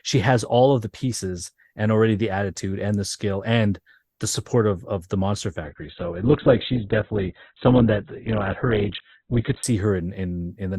she has all of the pieces and already the attitude and the skill and the support of of the Monster Factory. So it looks like she's definitely someone that you know at her age we could see her in in in the